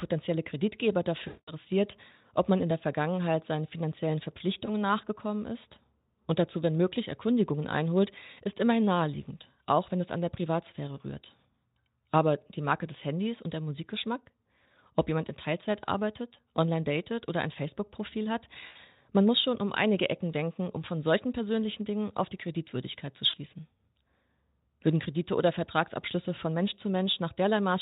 potenzielle Kreditgeber dafür interessiert, ob man in der Vergangenheit seinen finanziellen Verpflichtungen nachgekommen ist und dazu, wenn möglich, Erkundigungen einholt, ist immerhin naheliegend, auch wenn es an der Privatsphäre rührt. Aber die Marke des Handys und der Musikgeschmack? Ob jemand in Teilzeit arbeitet, online datet oder ein Facebook-Profil hat? Man muss schon um einige Ecken denken, um von solchen persönlichen Dingen auf die Kreditwürdigkeit zu schließen. Würden Kredite oder Vertragsabschlüsse von Mensch zu Mensch nach derlei